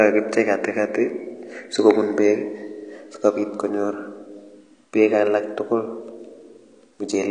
kakipchei katikati sikopun peek si kopit konyor peek alak tugul